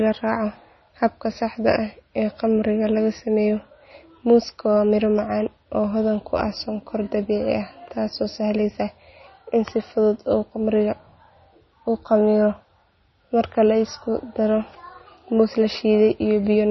waana hab caan ah oo laga isticmaalo meelo badan oo adduunka ah. Khamriga muuska waxaa laga sameeyaa muus bisil oo la shiiday, kadibna